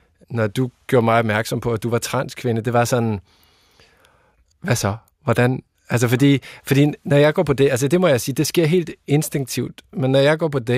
når du gjorde mig opmærksom på, at du var transkvinde, det var sådan, hvad så? Hvordan? Altså fordi, fordi når jeg går på date, altså det må jeg sige, det sker helt instinktivt, men når jeg går på